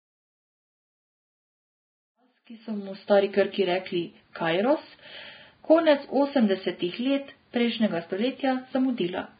Katalonija pravi čas, tisti čas, ki so mu stari Grki rekli kairos, konec osemdesetih let prejšnjega stoletja zamudila.